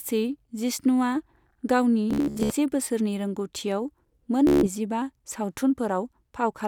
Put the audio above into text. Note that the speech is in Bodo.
गासै, जिष्णुआ गावनि जिसे बोसोरनि रोंग'थिआव मोन नैजिबा सावथुनफोराव फाव